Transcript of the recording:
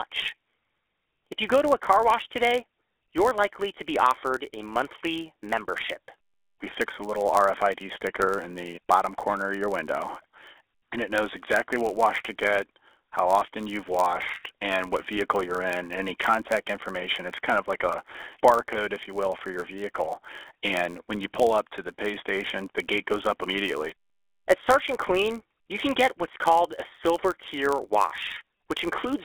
much. If you go to a car wash today, you're likely to be offered a monthly membership. We fix a little RFID sticker in the bottom corner of your window, and it knows exactly what wash to get, how often you've washed, and what vehicle you're in, any contact information. It's kind of like a barcode, if you will, for your vehicle. And when you pull up to the pay station, the gate goes up immediately. At Sergeant Clean, you can get what's called a silver tier wash, which includes